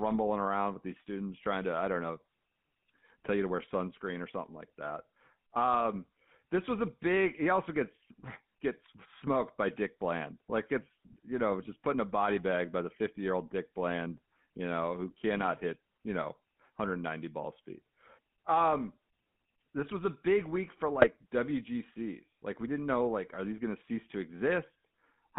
rumbling around with these students trying to I don't know tell you to wear sunscreen or something like that. Um, this was a big. He also gets gets smoked by Dick Bland. Like it's you know just put in a body bag by the fifty year old Dick Bland. You know who cannot hit you know 190 ball speed. Um, this was a big week for like WGCs. Like we didn't know like are these going to cease to exist? How